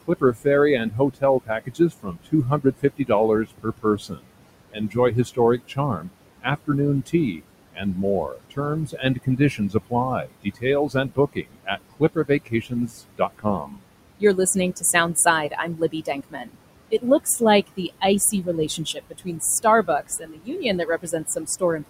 Clipper Ferry and hotel packages from $250 per person. Enjoy historic charm, afternoon tea, and more. Terms and conditions apply. Details and booking at clippervacations.com. You're listening to Soundside. I'm Libby Denkman. It looks like the icy relationship between Starbucks and the union that represents some store